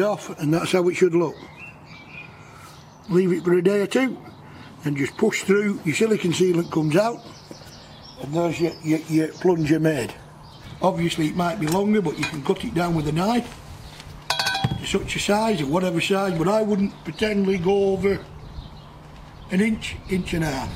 off and that's how it should look. Leave it for a day or two and just push through, your silicon sealant comes out and there's your, your, your plunger made. Obviously it might be longer but you can cut it down with a knife to such a size or whatever size but I wouldn't pretendly go over an inch, inch and a